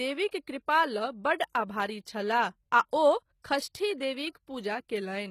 देवीक कृपा लऽ बड्ड आभारी छलाह आ ओ षष्ठी देवीक पूजा कयलनि।